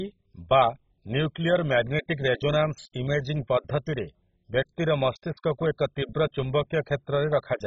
ବା nuclear magnetic resonance imaging ପଦ୍ଧତିରେ ବ୍ୟକ୍ତିର ମସ୍ତିଷ୍କକୁ ଏକ ତୀବ୍ର ଚୁମ୍ବକୀୟ କ୍ଷେତ୍ରରେ ରଖାଯାଏ